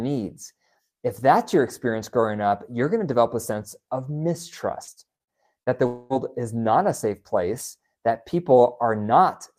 needs. If that's your experience growing up, you're going to develop a sense of mistrust that the world is not a safe place, that people are not